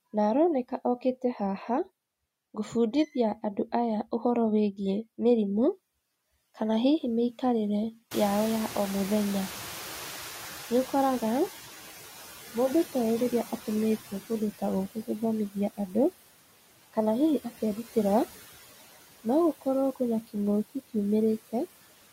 na aroneka okĩte haha, gũbundithia andũ aya ũhoro wĩgiĩ mĩrimũ, kana hihi mĩikarĩre yao ya o mũthenya. Nĩ ũkoraga, mũndũ ta ũyũ rĩrĩa atũmĩtwo kũndũ ta gũkũ gũthomithia andũ, kana hihi akerutĩra, no gũkorwo kwĩna kĩngũki kiumĩrĩte,